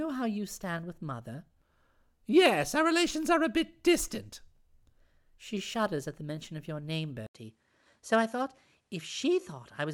know how you stand with mother. Yes, our relations are a bit distant. She shudders at the mention of your name, Bertie. So I thought if she thought I was